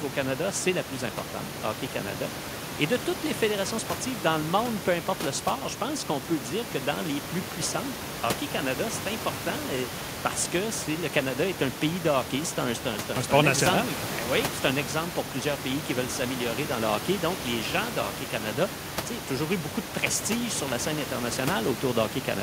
au Canada, c'est la plus importante, Hockey Canada. Et de toutes les fédérations sportives dans le monde, peu importe le sport, je pense qu'on peut dire que dans les plus puissantes, Hockey Canada, c'est important parce que le Canada est un pays de hockey. C'est un, un, sport national. Ben oui, c'est un exemple pour plusieurs pays qui veulent s'améliorer dans le hockey. Donc, les gens de Hockey Canada, tu sais, toujours eu beaucoup de prestige sur la scène internationale autour de Hockey Canada.